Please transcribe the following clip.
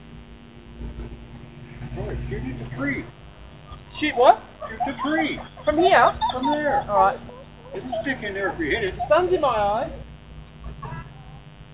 Boy, shoot the tree. Shoot what? Shoot the tree. From here? From there. All right. It'll stick in there if you hit it. The sun's in my eyes.